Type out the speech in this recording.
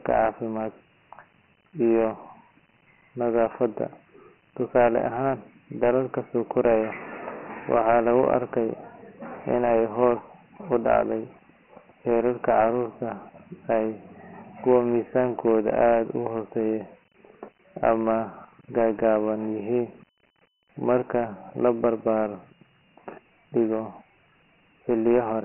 caafimaad, iyo nadaafadda. Tusaale ahaan, dalalka soo koraya waxaa lagu arkay in ay hoos u dhacday heerka carruurta ah kuwa miisaankoodu aad u hooseeyo ama gaagaaban yihiin marka la barbar dhigo xilliyo hore.